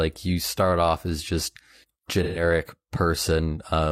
like you start off as just generic person. Um,